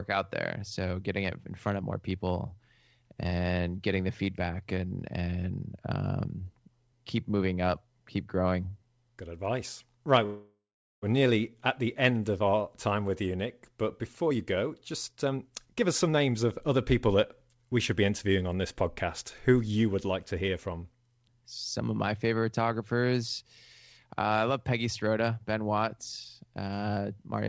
out there. So getting it in front of more people and getting the feedback and and um, keep moving up, keep growing. Good advice. Right, we're nearly at the end of our time with you, Nick. But before you go, just um, give us some names of other people that we should be interviewing on this podcast. Who you would like to hear from? Some of my favorite photographers. Uh, I love Peggy Sirota, Ben Watts, uh, Mario